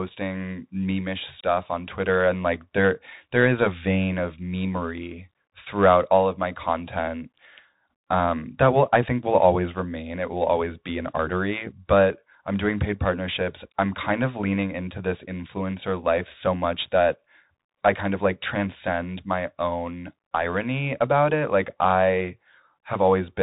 posting memeish stuff on Twitter and like there there is a vein of memery throughout all of my content. Um, that will I think will always remain. It will always be an artery, but I'm doing paid partnerships. I'm kind of leaning into this influencer life so much that I kind of like transcend my own irony about it. Like I have always